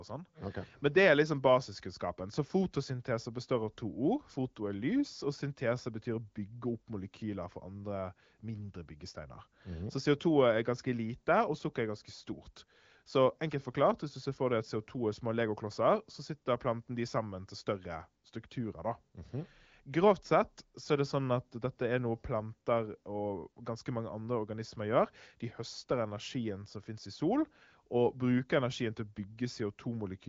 og sånn. Okay. Men det er liksom basiskunnskapen. Så fotosyntese består av to ord. Foto er lys, og syntese betyr å bygge opp molekyler for andre mindre byggesteiner. Mm -hmm. Så CO2 er ganske lite, og sukker er ganske stort. Så enkelt forklart, hvis du ser for deg at CO2 er små legoklosser, så sitter plantene de sammen til større strukturer, da. Mm -hmm. Grovt sett så er det sånn at dette er noe planter og ganske mange andre organismer gjør. De høster energien som finnes i sol, og bruker energien til å bygge CO2-molekylene